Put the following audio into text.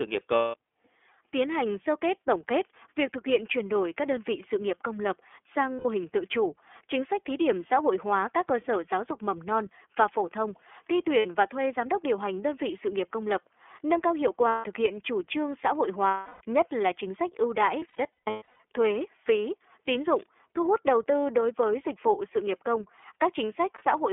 nghiệp công tiến hành sơ kết tổng kết việc thực hiện chuyển đổi các đơn vị sự nghiệp công lập sang hình tự chủ, chính sách thí điểm xã hội hóa các cơ sở giáo dục mầm non và phổ thông, thi tuyển và thuê giám đốc điều hành đơn vị sự nghiệp công lập, nâng cao hiệu quả thực hiện chủ trương xã hội hóa, nhất là chính sách ưu đãi về đất đai, thuế, phí, tín dụng, thu hút đầu tư đối với dịch vụ sự nghiệp công, các chính sách xã hội